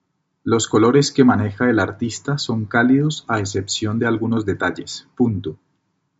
Los colores que maneja el artista son cálidos a excepción de algunos detalles.